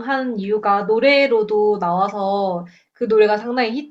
이유가 노래로도 나와서 그 노래가 상당히 히트를